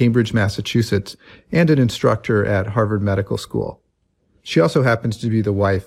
Cambridge, Massachusetts, and an instructor at Harvard Medical School. She also happens to be the wife